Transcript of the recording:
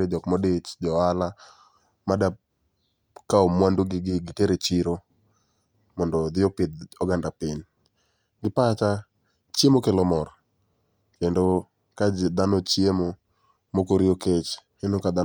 jokmodich, johala madwa kawo mwandu gi gi giter e chiro, mondo odhi opidh oganda piny. Gi pacha, chiemo kelo mor, kendo ka ji dhano ochiemo mokoriyo kech, ineno ka dhano